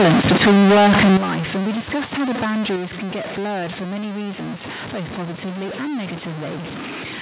balance between work and life, and we discussed how the boundaries can get blurred for many reasons, both positively and negatively.